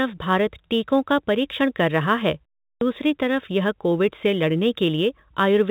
तरफ भारत टीकों का परीक्षण कर रहा है, दूसरी तरफ यह कोविड से लड़ने के लिए